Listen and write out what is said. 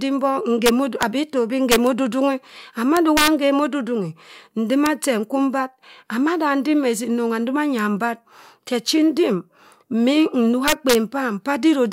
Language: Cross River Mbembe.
odim bọk. Abi itta ọbe nkhe mo odu- nghi. And mado iwa nkhe mo odu-odunghi. And mado iwa nkhe mo odu-dunghi, ntima esbin nnongha nda manya mbarr. che chi ntim mmin nnuk akpen pam pa adiri